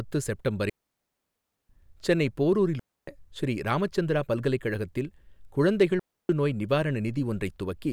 பத்து செப்டம்பரில் சென்னை போரூரில் ஸ்ரீ ராமச்சந்திரா பல்கலைக்கழகத்தில் குழந்தைகள் புற்றுநோய் நிவாரண நிதி ஒன்றைத் துவக்கி